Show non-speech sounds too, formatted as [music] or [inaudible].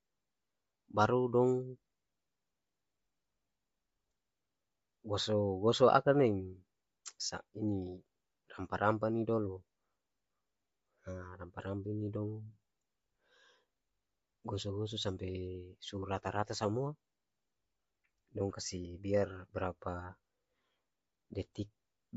baru dong goso-goso akang deng [hesitation] ini rampa-rampa ni dolo, rampa-rampa nih dong goso-goso sampe su rata-rata samua dong kasi biar barapa detik-detik